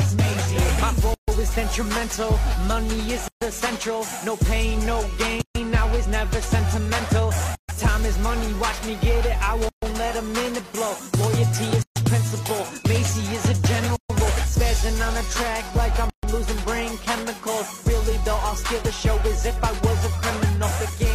Sentimental, Money is essential No pain, no gain, I was never sentimental Time is money, watch me get it I won't let a minute blow Loyalty is principle, Macy is a general Spazzing on the track like I'm losing brain chemicals Really though, I'll steal the show as if I was a criminal The